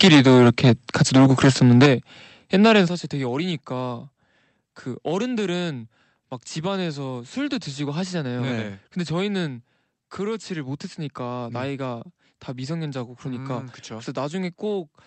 저희끼리도 이렇게 같이 놀고 그랬었는데 옛날에는 사실 되게 어리니까 그 어른들은 막 집안에서 술도 드시고 하시잖아요. 네. 근데 저희는 그렇지를 못했으니까 음. 나이가 다 미성년자고 그러니까 음, 그래서 나중에 꼭